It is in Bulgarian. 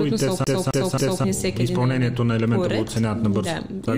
него и те изпълнението на елемента го оценят на бързо. Да. Това